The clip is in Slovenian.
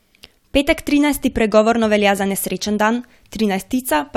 Petek trinajsti pregovorno velja za nesrečen dan, trinajstica